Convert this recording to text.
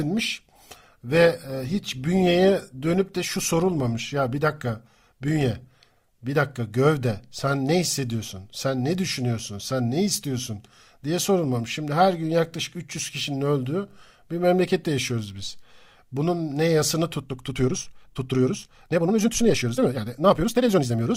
verilmiş ve e, hiç bünyeye dönüp de şu sorulmamış. Ya bir dakika bünye, bir dakika gövde sen ne hissediyorsun, sen ne düşünüyorsun, sen ne istiyorsun diye sorulmamış. Şimdi her gün yaklaşık 300 kişinin öldüğü bir memlekette yaşıyoruz biz. Bunun ne yasını tuttuk, tutuyoruz, tutturuyoruz ne bunun üzüntüsünü yaşıyoruz değil mi? Yani ne yapıyoruz? Televizyon izlemiyoruz.